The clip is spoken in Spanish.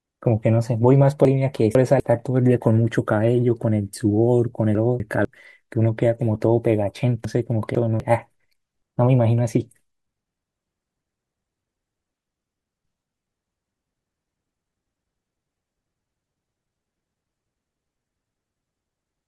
Como que no sé, voy más por esa línea que está todo el día con mucho cabello, con el sudor, con el calor, que uno queda como todo pegachento, no sé, como que, ah, no me imagino así.